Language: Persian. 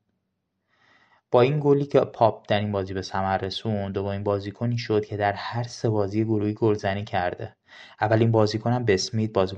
با این گلی که پاپ در این بازی به ثمر رسوند این بازیکنی شد که در هر سه بازی گروهی گلزنی کرده اولین بازیکن هم بسمیت بازیکن